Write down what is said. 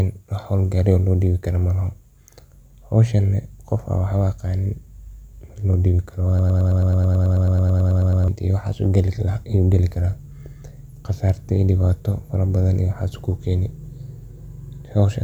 loma dibi karo. Howshan qof an waxbo aqon loma dibi karo ,wayo ayu gali kara, qasarto iney imato iyo waxas buu kukeni. Howshan